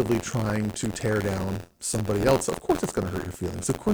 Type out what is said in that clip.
trying to tear down somebody else, of course it's going to hurt your feelings. Of course